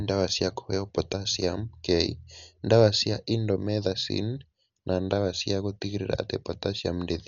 ndawa cia kũheo potassium (K), ndawa ta indomethacin, na ndawa cia gũtigĩrĩra atĩ potassium